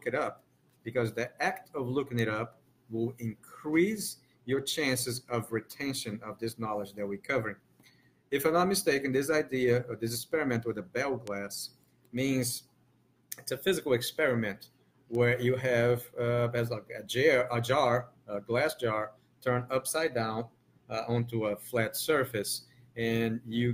it up because the act of looking it up will increase your chances of retention of this knowledge that we're covering. If I'm not mistaken, this idea or this experiment with the bell glass means it's a physical experiment where you have uh, as like a jar, a jar, a glass jar, turned upside down uh, onto a flat surface, and you